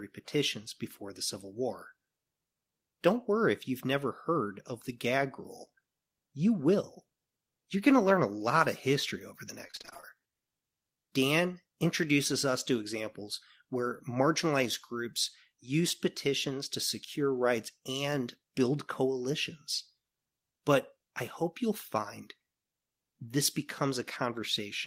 petitions before the Civil War. Don't worry if you've never heard of the gag rule. You will. You're going to learn a lot of history over the next hour. Dan introduces us to examples where marginalized groups use petitions to secure rights and build coalitions. But I hope you'll find this becomes a conversation